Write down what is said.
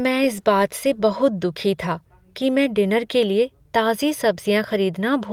मैं इस बात से बहुत दुखी था कि मैं डिनर के लिए ताजी सब्जियां खरीदना